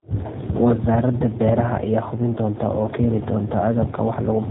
Wasaaradda Beeraha ayaa hubin doonta oo keeni doonta agabka wax lagu